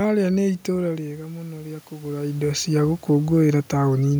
Harĩa nĩ itũra rĩega mũno rĩa kũgũra indo cia gũkũngũira taũni-inĩ